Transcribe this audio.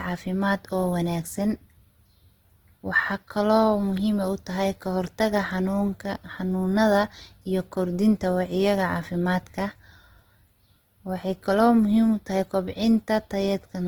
cafimad oo wanagsan, waxakalo muxiim utaxay kahor taga xanunka xanunada iyo kordinta wax yadha cafimadka, waxay kalo muxiim utaxay kobcinta tayedka